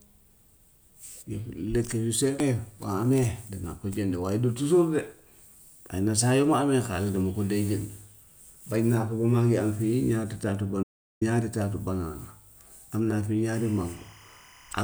Lekk yu seeree boo amee danaa ko jënd waaye du toujours de, waaye nag saa yu ma amee xaalis dama ko dee jënd bañ naa ko ba maa ngi am fii ñaata taatu banaana ñaari taatu banaana am naa fi ñaari mango,